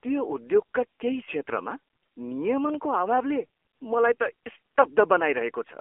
उद्योगका केही क्षेत्रमा नियमनको अभावले मलाई त स्तब्ध बनाइरहेको छ।